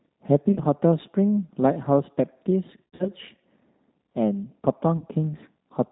Happy Hotel Spring Lighthouse Baptist Church and Copthorne King's